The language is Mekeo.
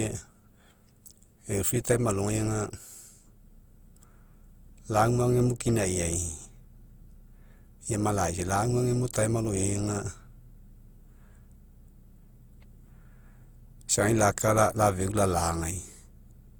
e'u free time alogai aga lagu agemo kinaiai ia mala'aisai lagu agemo time aloiai aga isagai laka lafeu lalagai,